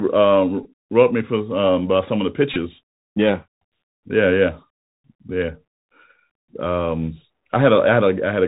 um wrote me for um about some of the pictures. Yeah. Yeah, yeah. Yeah. Um I had a I had a I had a